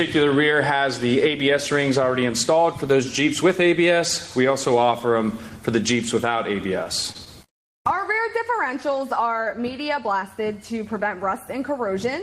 particular rear has the ABS rings already installed for those Jeeps with ABS. We also offer them for the Jeeps without ABS. Our rear differentials are media blasted to prevent rust and corrosion.